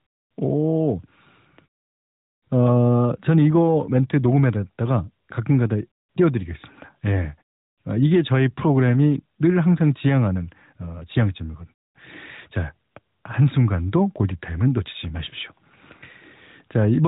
오, 어, 저는 이거 멘트 녹음해놨다가 가끔가다 띄워드리겠습니다. 예. 어, 이게 저희 프로그램이 늘 항상 지향하는 어, 지향점이거든요. 자, 한순간도 골드타임을 놓치지 마십시오. 자,